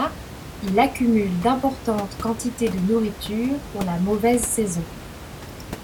il accumule d'importantes quantités de nourriture pour la mauvaise saison.